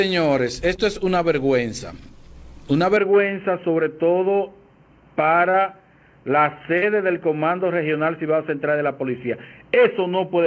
señores, esto es una vergüenza. Una vergüenza sobre todo para la sede del Comando Regional Cibao Central de la Policía. Eso no puede pasar